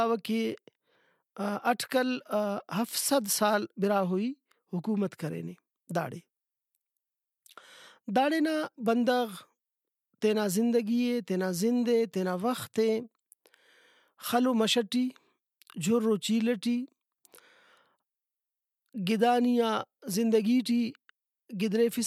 پاوہ کہ اٹکل ہفت صد سال براہوئی حکومت کرینے داڑے داڑے نا بندغ تینا زندگی ئے تینا زندے تینا وختے خل ؤ مش ٹی جُھر ؤ چیل ٹی گِدانیئا زندگی ٹی گدریفسا